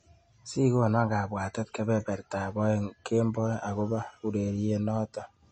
Sikonoo kabwatet kebebertab aeng kemboi akobo ureriet noto.